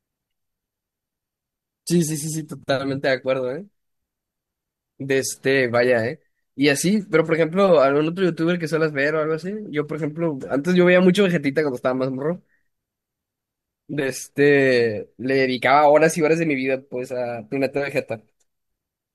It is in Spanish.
sí, sí, sí, sí, totalmente de acuerdo, ¿eh? De este, vaya, ¿eh? Y así, pero por ejemplo, algún otro youtuber que suelas ver o algo así, yo por ejemplo, antes yo veía mucho Vegetita cuando estaba más morro. de este, le dedicaba horas y horas de mi vida, pues, a Planeta Vegeta.